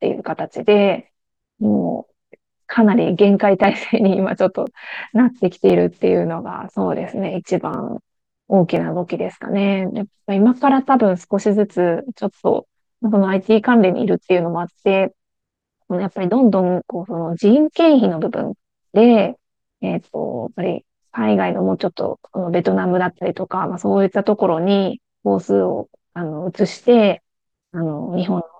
ていう形で、もうかなり厳戒態勢に今ちょっとなってきているっていうのが、そうですね、一番大きな動きですかね。やっぱ今から多分少しずつ、ちょっと、その IT 関連にいるっていうのもあって、このやっぱりどんどん、こう、その人件費の部分で、えっと、やっぱり海外のもうちょっと、このベトナムだったりとか、まあそういったところに、工数を、あの、移して、あの、日本の、